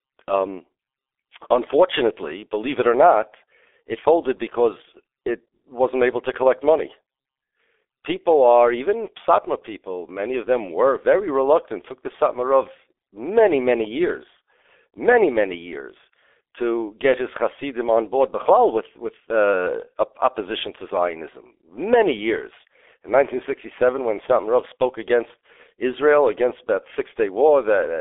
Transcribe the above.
um, unfortunately, believe it or not, it folded because it wasn't able to collect money. People are, even Satma people, many of them were very reluctant, took the Satma Rav many, many years, many, many years to get his Hasidim on board Bechlal with, with uh, opposition to Zionism. Many years. In 1967, when Rav spoke against Israel, against that Six Day War, that, uh,